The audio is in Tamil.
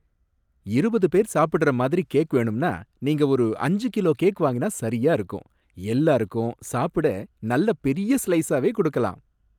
இருபது பேர் சாப்பிடுற மாதிரி கேக் வேணும்னா நீங்க ஒரு அஞ்சு கிலோ கேக் வாங்கினா சரியா இருக்கும், எல்லாருக்கும் சாப்பிட நல்ல பெரிய ஸ்லைஸாவே குடுக்கலாம்.